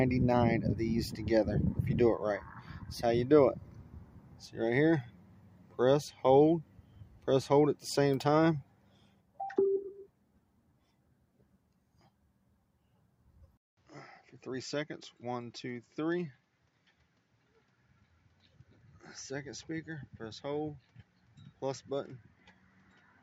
of these together if you do it right. That's how you do it. See right here? Press, hold, press, hold at the same time. three seconds. One, two, three. Second speaker, press hold, plus button.